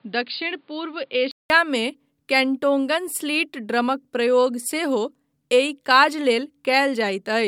दक्षिण पूर्व एशियामे केन्टोंगन स्लिट ड्रमक प्रयोग सेहो एहि काज लेल कयल जाइत